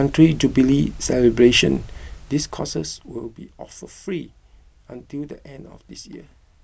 country's Jubilee celebrations these courses will be offered free until the end of this year